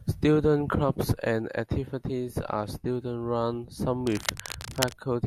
Student clubs and activities are student-run, some with faculty